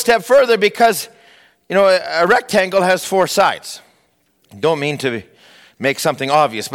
step further because, you know, a, a rectangle has four sides. Don't mean to make something obvious, but